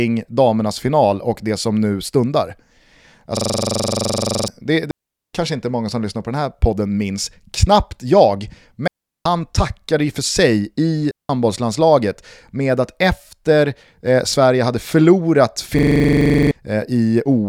damernas final och det som nu stundar. Alltså det, det kanske inte många som lyssnar på den här podden minns, knappt jag, men han tackade ju för sig i handbollslandslaget med att efter eh, Sverige hade förlorat eh, i